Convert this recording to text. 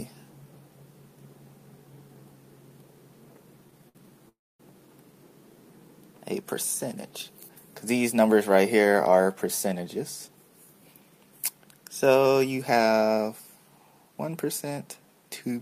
a percentage because these numbers right here are percentages. So you have 1%,